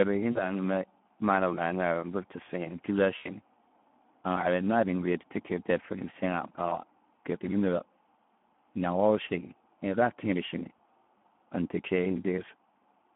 Kêregi aŋ mire maana huma hanayiŋa ru ini buru tussu ni kiyai ni. Aŋ harayinnaa ru ini dêri tikire « kêregi » ini awa- u ši. Ini raktiŋire ši ni ini ti kee ini dêr